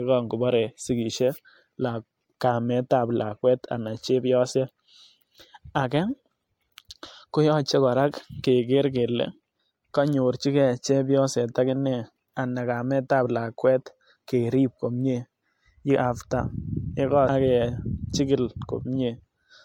kan kobore sikishet kamet ab lakwet anan chepyoset. Age koyoche koraa keker kele konyorchi gee chepyoset akinee anan kamet ab lakwet kerib komie ye after yekosiikis ak kechikil komie